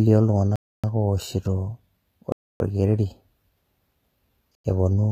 nelio iltung'anak owoshito orkereri, eponu